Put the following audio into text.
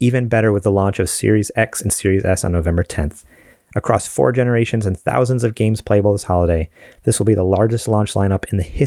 even better with the launch of Series X and Series S on November 10th. Across four generations and thousands of games playable this holiday, this will be the largest launch lineup in the history